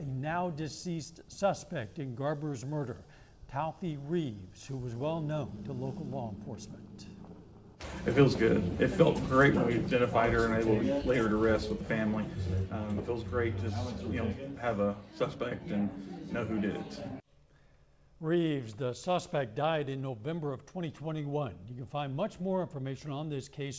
now deceased suspect in Garber's murder, Palfi Reeves, who was well known to local law enforcement. It feels good. It felt great when we identified her and able to lay her to rest with the family. Um, it feels great to you know have a suspect and know who did it. Reeves, the suspect, died in November of 2021. You can find much more information on this case